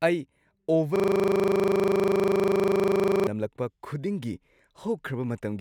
ꯑꯩ ꯑꯣꯚꯟꯗꯒꯤ ꯅꯝꯂꯛꯄ ꯈꯨꯗꯤꯡꯒꯤ ꯍꯧꯈ꯭ꯔꯕ ꯃꯇꯝꯒꯤ